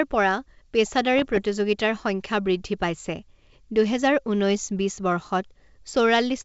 পৰা, পেছাদাৰী প্ৰতিযোগিতাৰ সংখ্যা বৃদ্ধি পাইছে, দুহেজাৰ ঊনৈছ বিছ বৰ্ষত চৌৰাল্লিছটা